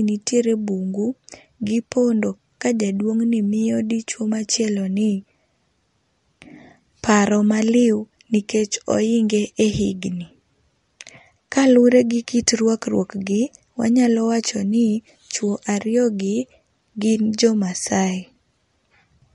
nitiere bungu, gipondo ka jaduong'ni miyo dichuo machieloni paro maliw nikech ohinge e higni. Kaluwre gi kit ruakruok gi, wanyalo wacho ni chwo ariyogi gin jo Maasai,